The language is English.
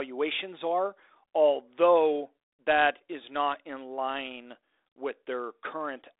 valuations are, although that is not in line with their current